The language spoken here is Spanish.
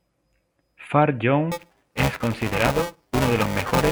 Farr-Jones es considerado uno de los mejores